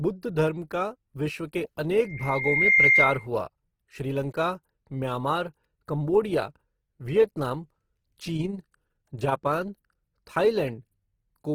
बुद्धधर्म का विश्व के अनेक भागों में प्रचार हुआ श्रीलंका, म्यांमार, कम्बोडिया, वियतनाम, चीन, जापान, थाइलैण्ड,